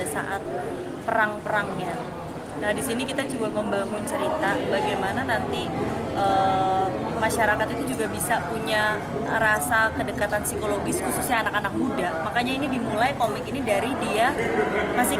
saat perang-perangnya. Nah di sini kita coba membangun cerita bagaimana nanti e, masyarakat itu juga bisa punya rasa kedekatan psikologis khususnya anak-anak muda. Makanya ini dimulai komik ini dari dia masih